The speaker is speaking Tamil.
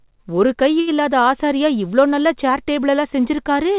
ஒரு கை இல்லாத ஆசாரியா இவ்ளோ நல்ல சேர் டேபிள் எல்லாம் செஞ்சிருக்காரரு